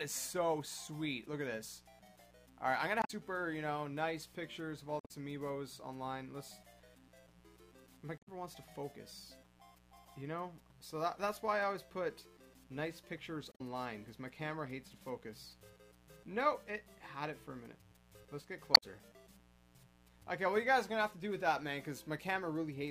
is so sweet. Look at this. Alright, I'm gonna super, you know, nice pictures of all amiibos online. Let's... My never wants to focus. You know? So that, that's why I always put nice pictures online, because my camera hates to focus. No, it had it for a minute. Let's get closer. Okay, well you guys are gonna have to do with that, man, because my camera really hates